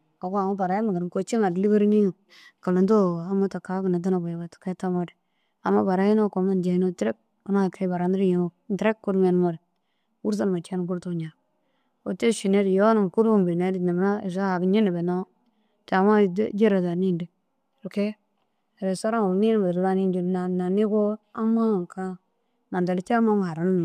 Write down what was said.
Agu aũ burayima ginna kôi ciiŋa ru lîberinigi kilôto woo amma teka ginna dina buigira tamoore tike. Ama burayinoo komandu jeyinoo direk unu eke buranirii yii yinnoo direk kurum yenimoore gûrsa nuwa cenu gurtu ncenig. Walla te šinne ru iyoo num kuruum yenime bênne ru nimera saga haŋincine bênnoo te « au ai jire danni » yindig tike. Restôra au nii numa duro lani nciru lanigo amma ini kega nogo nter